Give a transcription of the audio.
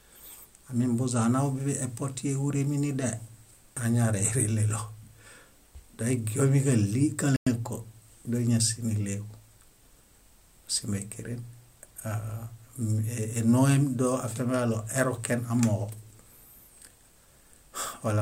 . Amimbuźanaw bíḃi epoti éġureminidae, añare éreɭelo. Doegiomiġáɭi kálũko, dóeñasineɭeġu. Mósimoekeren, aa- énoem doafiamiġaɭo eroken amooġo.